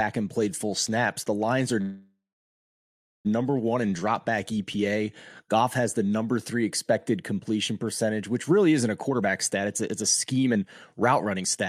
back and played full snaps, the Lions are number one in drop back EPA. Goff has the number three expected completion percentage, which really isn't a quarterback stat. It's a, it's a scheme and route running stat,